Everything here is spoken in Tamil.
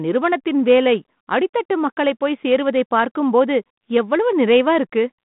நிறுவனத்தின் வேலை அடித்தட்டு மக்களை போய் சேருவதை பார்க்கும் போது எவ்வளவு நிறைவா இருக்கு!